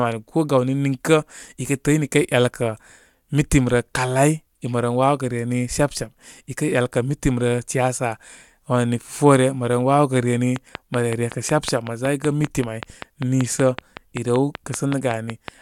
ani. Ko gawni, niŋkə ikə təə inəkəy afalə kə meeting rə, kalai nlə ren wawogə reni chapchap. Ikə ‘yalkə meeting rə, siyasa wani fufore, mə ren wawogə reni. Mə rerekə, chap chap mə zaygə meeting áy niisə irew kəsəgə ani.